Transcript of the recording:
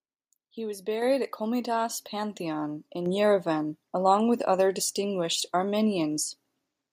He was buried at Komitas Pantheon, in Yerevan, along with other distinguished Armenians.